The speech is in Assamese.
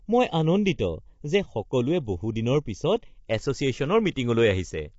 মই আনন্দিত যে সকলোৱে বহুত দিনৰ পিছত এছ’চিয়েশ্যনৰ মিটিঙলৈ আহিছে